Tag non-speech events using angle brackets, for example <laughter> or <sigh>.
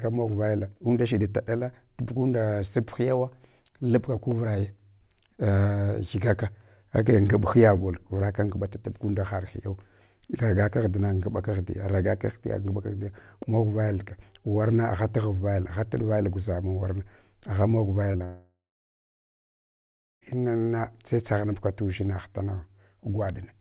<hesitation> mog vaya la, undashide taɗala bugunda sub mya wa labka kuvura, <hesitation> gyigaka, age ngab hiye gol vuraka ngɓata tab gunda haɗ hiyan lagaka kagh dina ngakagh diya, lagakagh diya ngɓakagh diya mog vayal wurna agha taghav vayal, agha tuɗ vayal gwaʒaman wurna, agha mog vayal, mana sai tsghanabka tudʒinagh gwaɗna,